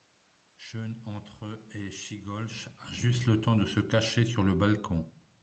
Schön entre et Schigolch a juste le temps de se cacher sur le balcon.